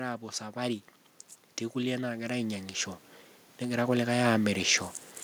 aapuo esapari. etii kulie naagira ainyiangisho. nehgira kuliakae aimiriasho.